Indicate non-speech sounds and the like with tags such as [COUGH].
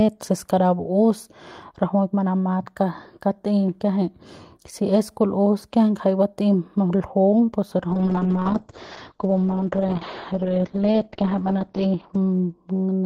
let se skaraja bu'us rajuik manamat kat'ey kiajay se es kul'us kiajay jay bat'ey ljung pus rajuik manamat kupu ma re let kiajay manat'ey [HESITATION]